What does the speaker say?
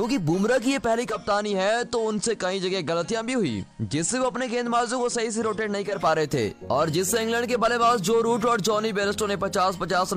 क्योंकि बुमराह की ये पहली कप्तानी है तो उनसे कई जगह गलतियां भी हुई जिससे वो अपने गेंदबाजों को सही से रोटेट नहीं कर पा रहे थे और जिससे इंग्लैंड के बल्लेबाज जो रूट और जॉनी बेरस्टो ने पचास पचास